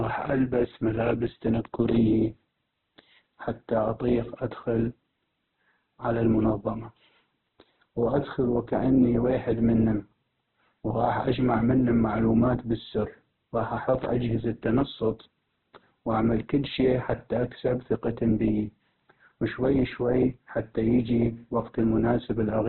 غاح البس ملابس تنكري حتى اطيق ادخل على المنظمة، وادخل وكاني ويحد منم وغاح اجمع منم معلومات بالسر غاح احط اجهزه تنصت ، واعمل كلشي حتى اكسب ثقتم بي وشوي شوي حتى يجي وقت المناسب ال